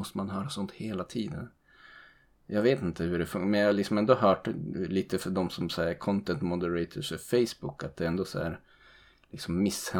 måste man höra sånt hela tiden. Jag vet inte hur det funkar men jag har liksom ändå hört lite för de som säger content moderators för Facebook att det ändå så här liksom misshandel,